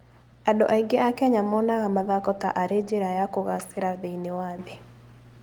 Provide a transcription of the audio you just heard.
Andũ aingĩ a Kenya monaga mathako ta arĩ njĩra ya kũgaacĩra thĩinĩ wa thĩ.